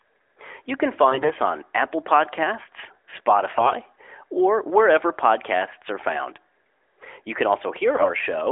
You can find us on Apple Podcasts, Spotify, or wherever podcasts are found. You can also hear our show